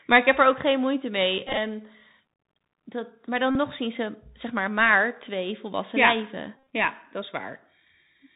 Maar ik heb er ook geen moeite mee. En dat, maar dan nog zien ze, zeg maar, maar twee volwassen lijven. Ja, dat is waar.